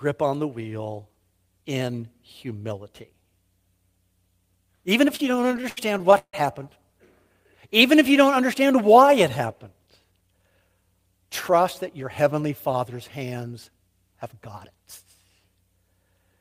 grip on the wheel in humility. Even if you don't understand what happened, even if you don't understand why it happened, trust that your Heavenly Father's hands have got it